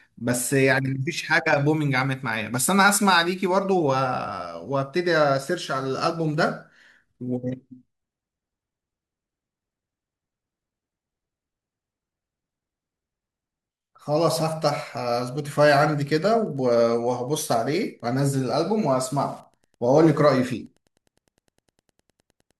بس يعني مفيش حاجه بومينج عملت معايا بس انا اسمع عليكي برضو و... وابتدي اسيرش على الالبوم ده وخلاص هفتح آه، سبوتيفاي عندي كده و... وهبص عليه وانزل الالبوم واسمعه واقول لك رايي فيه